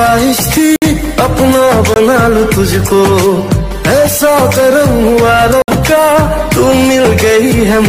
ख्वाहिश थी अपना बना लो तुझको ऐसा करम हुआ रब का तू मिल गई है